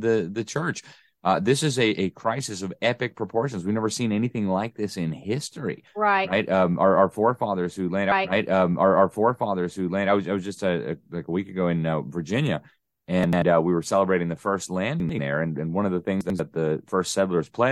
the the church uh, this is a, a crisis of epic proportions. We've never seen anything like this in history. Right. Right. Um, our, our forefathers who landed, I was, I was just a, uh, a, uh, like a week ago in uh, Virginia and uh, we were celebrating the first landing there. And, and one of the things that the first settlers pledged